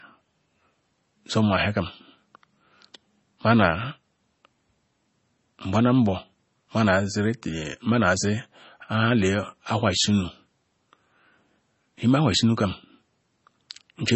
nzor mu ahia kam mama ngbalam ahuah lsuru ni imeh ahuah lsuru kam nchenu